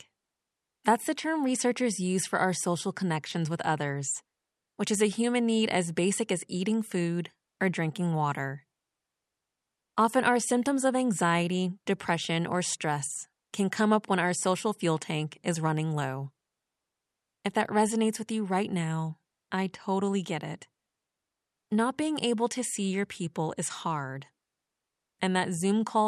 That's the term researchers use for our social connections with others, which is a human need as basic as eating food or drinking water. Often, our symptoms of anxiety, depression, or stress can come up when our social fuel tank is running low. If that resonates with you right now, I totally get it. Not being able to see your people is hard, and that Zoom call